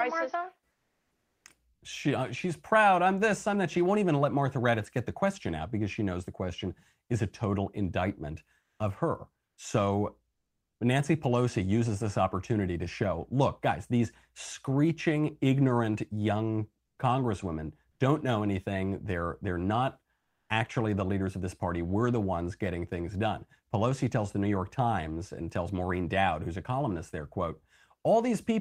she, uh, she's proud, I'm this, I'm that. She won't even let Martha Raddatz get the question out because she knows the question is a total indictment of her. So Nancy Pelosi uses this opportunity to show look, guys, these screeching, ignorant young congresswomen don't know anything. They're, they're not actually the leaders of this party. We're the ones getting things done. Pelosi tells the New York Times and tells Maureen Dowd, who's a columnist there, quote, all these people